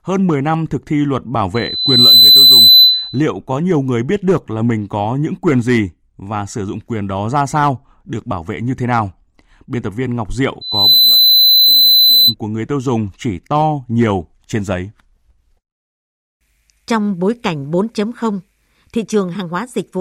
Hơn 10 năm thực thi luật bảo vệ quyền lợi người tiêu dùng, liệu có nhiều người biết được là mình có những quyền gì và sử dụng quyền đó ra sao, được bảo vệ như thế nào? Biên tập viên Ngọc Diệu có bình luận, đừng để quyền của người tiêu dùng chỉ to, nhiều trên giấy. Trong bối cảnh 4.0, thị trường hàng hóa dịch